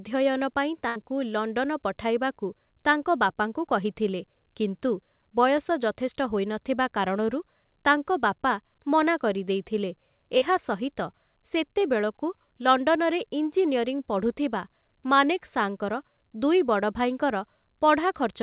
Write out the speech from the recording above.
ଅଧ୍ୟୟନ ପାଇଁ ତାଙ୍କୁ ଲଣ୍ଡନ ପଠାଇବାକୁ ତାଙ୍କ ବାପାଙ୍କୁ କହିଥିଲେ, କିନ୍ତୁ ବୟସ ଯଥେଷ୍ଟ ହୋଇନଥିବା କାରଣରୁ ତାଙ୍କ ବାପା ମନା କରିଦେଇଥିଲେ ଏହା ସହିତ, ସେତେବେଳକୁ ଲଣ୍ଡନରେ ଇଞ୍ଜିନିୟରିଂ ପଢ଼ୁଥିବା ମାନେକ୍‌ଶାଙ୍କର ଦୁଇ ବଡ଼ ଭାଇଙ୍କର ପଢ଼ା ଖର୍ଚ୍ଚ